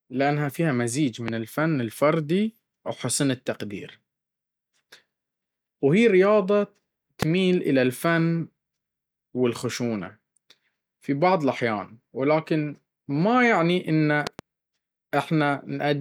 لانها فيها مزيج من الفن الفردي وحسن التقدير, وهي رياضة تميل الي الفن والخشونة في بعض الاحيان ولكن ما يعني انه احنا نأدي